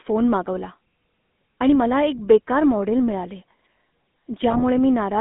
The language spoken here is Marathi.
फोन मागवला आणि मला एक बेकार मॉडेल मिळाले, ज्यामुळे मी नाराज